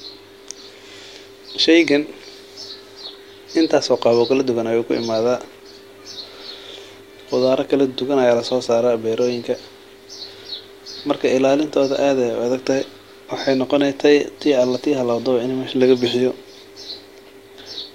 Sheygan intas oo qab oo kala duwan ayu ku imadha qudhaara kala duwan aya laso sara beroyinka marka ilalintodha aad ayey u adagtahay mark maxee noqone ti ala ti halawdawa in mesha laga bixiyo